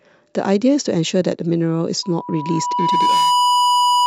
the idea is to ensure that the mineral is not released into the air